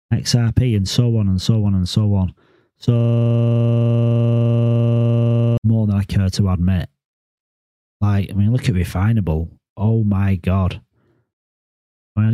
XRP and so on and so on and so on. So more than I care to admit. Like, I mean, look at refinable. Oh my god. I, mean, I